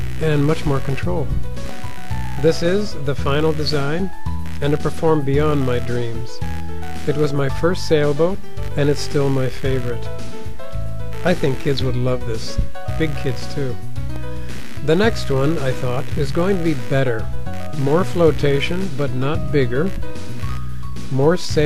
and much more control. This is the final design, and it performed beyond my dreams. It was my first sailboat, and it's still my favorite. I think kids would love this, big kids too. The next one, I thought, is going to be better more flotation but not bigger, more sail